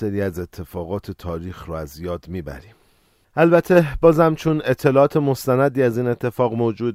سری از اتفاقات تاریخ رو از یاد میبریم البته بازم چون اطلاعات مستندی از این اتفاق موجود